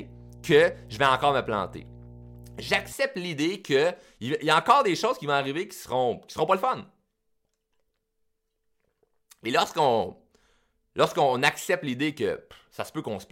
que je vais encore me planter j'accepte l'idée que il y a encore des choses qui vont arriver qui seront qui seront pas le fun et lorsqu'on lorsqu'on accepte l'idée que ça se peut qu'on se